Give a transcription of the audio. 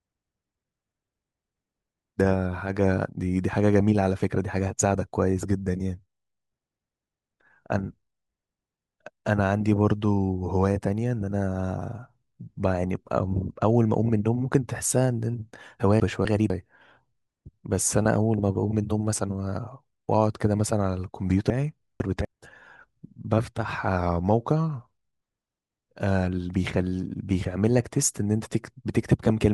ده حاجة دي دي حاجة جميلة على فكرة دي حاجة هتساعدك كويس جدا يعني أنا انا عندي برضو هواية تانية ان انا ب- يعني بقى- اول ما اقوم من النوم ممكن تحسها ان إن هواية غريبة شوية بس انا اول ما بقوم من النوم مثلا و- واقعد كده مثلا على الكمبيوتر بتاعي بفتح آه، موقع آه، اللي بيخل... بيعمل لك تيست ان انت تك... بتكتب كام كلمة